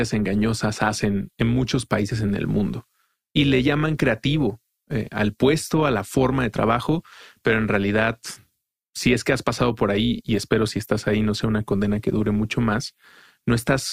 engañosas hacen en muchos países en el mundo. Y le llaman creativo eh, al puesto, a la forma de trabajo, pero en realidad si es que has pasado por ahí y espero si estás ahí no sea una condena que dure mucho más, no estás